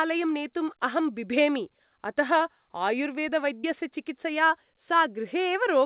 नेतुम् अहं बिभेमि, अतः आयुर्वेदवैद्यस्य चिकित्सया सा गृहे एव